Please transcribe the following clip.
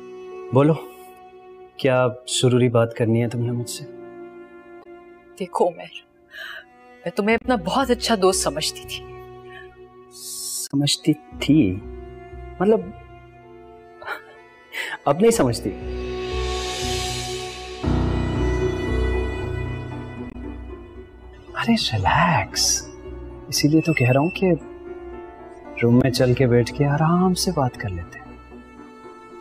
बोलो क्या जरूरी बात करनी है तुमने मुझसे देखो उमेर मैं तुम्हें अपना बहुत अच्छा दोस्त समझती थी समझती थी मतलब अब नहीं समझती अरे रिलैक्स इसीलिए तो कह रहा हूं कि रूम में चल के बैठ के आराम से बात कर लेते हैं